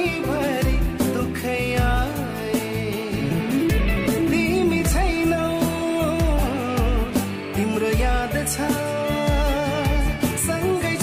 सँगै